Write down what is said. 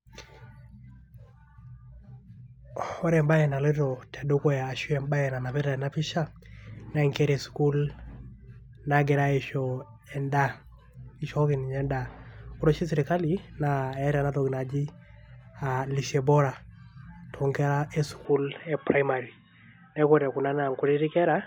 ore embae naloito tedukuya ashu embae nanapiata ena pisha naa nkera e sukul nagirae aisho endaa ishooki ninche endaa. ore oshi sirkali naa eeta enatoki naji lishe bora inkera esukuul e primary. niak ore kuna naa kutitik kera